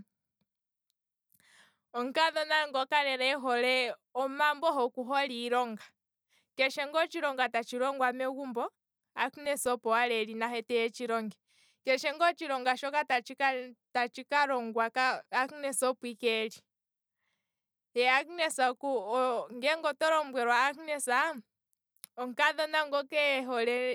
omukadhona lela ngoka ehole omambo he okuhole iilonga, keshe ngaa otshilonga tatshi longwa megumbo agnes naye opo eli teya etshi longe, shika tatshiya okulongwa, agnes naye opo eli, ye agnes, ngele oto lombwelwa agnes omukadhona ngoka ehole